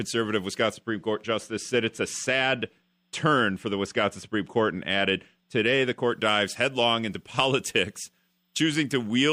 conservative Wisconsin Supreme Court justice, said it's a sad turn for the Wisconsin Supreme Court and added, Today the court dives headlong into politics, choosing to wield